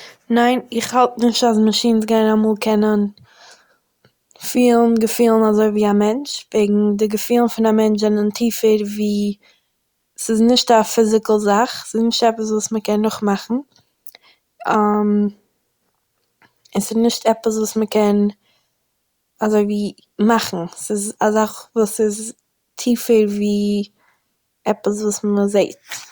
ניין, איך האלט נישט אז מאשין'ס גייען אמאל קענען פילן געפילן אזויווי א מענטש, וועגן די געפילן פון א מענטש זענען טיעפער ווי ס'איז נישט א פיזיקל זאך, ס'איז נישט עפעס וואס מ'קען נאכמאכן, עס איז נישט עפעס וואס מ'קען אזויווי מאכן, ס'איז א זאך וואס איז טיעפער ווי עפעס וואס מ'זעהט